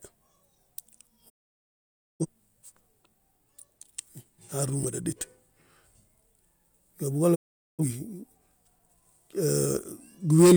aa rruŋ mada dét. Iyoo bigolla bógi, he giwéli